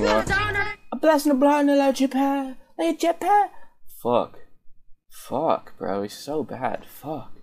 anymore. I'm blasting a block nigga like a jetpack. Like a jetpack. Fuck. Fuck, bro. He's so bad. Fuck.